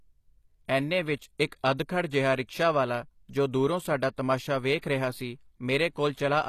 ਏਨੇ ਵਿਚ ਇਕ ਅਧਖੜ ਜਿਹਾ ਰਿਕਸ਼ਾ ਵਾਲਾ, ਜੋ ਦੂਰੋਂ ਸਾਡਾ ਤਮਾਸ਼ਾ ਵੇਖ ਰਿਹਾ ਸੀ, ਮੇਰੇ ਕੋਲ ਚਲਾ